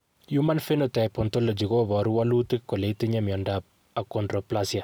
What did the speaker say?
Human Phenotype Ontology koporu wolutik kole itinye Miondap Achondroplasia.